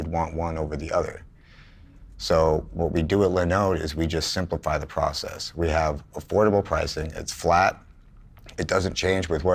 would want one over the other. So what we do at Linode is we just simplify the process. We have affordable pricing, it's flat, it doesn't change with what